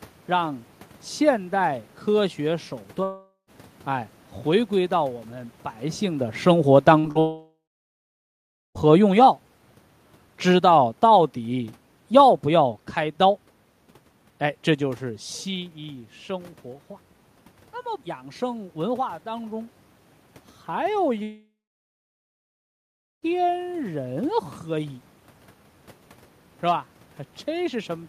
让现代科学手段，哎，回归到我们百姓的生活当中，何用药，知道到底要不要开刀，哎，这就是西医生活化。那么养生文化当中还有一天人合一，是吧？这是什么